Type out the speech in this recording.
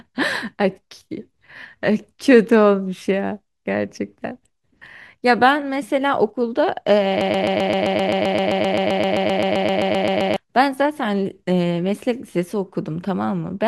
Ay, k- ay, Kötü olmuş ya. Gerçekten. Ya ben mesela okulda e, Ben zaten e, meslek lisesi okudum tamam mı?